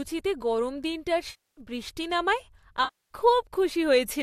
তিরুচিতে গরম দিনটার বৃষ্টি নামায় খুব খুশি হয়েছিলাম।